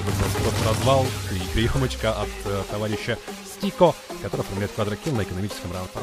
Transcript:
просто развал и приемочка от э, товарища Стико, который оформляет квадрокил на экономическом раунд